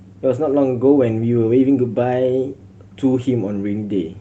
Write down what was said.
it was not long ago when we were waving goodbye to him on rainy day